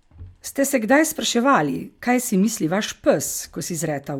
Ste se kdaj spraševali, kaj si misli vaš pes, ko si zreta